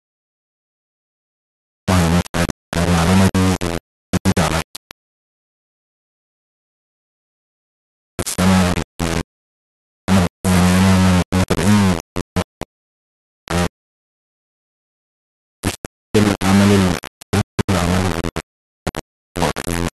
ما مش عارف آه، المعلومة دي جديدة عليا بصراحة بس بس أنا لا- يعني أنا ب- يعني أنا من متابعين نجيب محفوظ يعني يعني أنا ب- اشتريت كل أعماله ال- اشتريت كل أعماله الأدبية حرفيا وقر- يعني